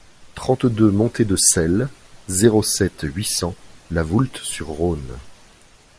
trente-deux montée de Celles, zéro sept, huit cents La Voulte-sur-Rhône